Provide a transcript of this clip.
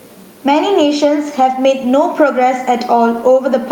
many nations have made no progress at all over the